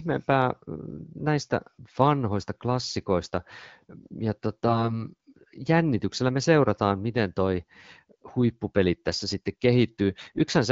ihmeempää mm, näistä vanhoista klassikoista. Ja tota, jännityksellä me seurataan, miten toi huippupelit tässä sitten kehittyy. Yksi on